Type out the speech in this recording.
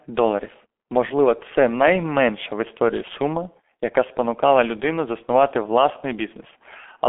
доларів. Можливо, це найменша в історії сума, яка спонукала людину заснувати власний бізнес.